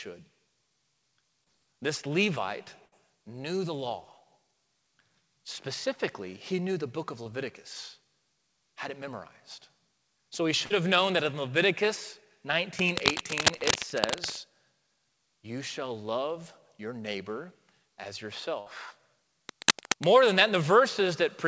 should. This Levite knew the law. Specifically, he knew the book of Leviticus had it memorized. So he should have known that in Leviticus nineteen eighteen it says, You shall love your neighbor as yourself. More than that, in the verses that